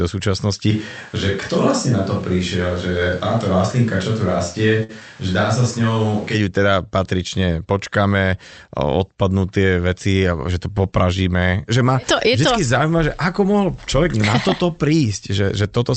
do súčasnosti, že kto vlastne na to prišiel, že táto rastlinka, čo tu rastie, že dá sa s ňou, keď ju teda patrične počkame, odpadnú tie veci, že to popražíme. Že ma to, je vždy to... zaujíma, že ako mohol človek na toto prísť, že, že toto